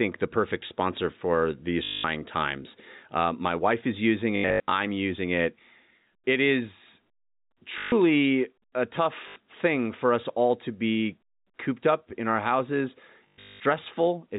think the perfect sponsor for these trying times. Uh, my wife is using it. I'm using it. It is truly a tough thing for us all to be cooped up in our houses. It's stressful.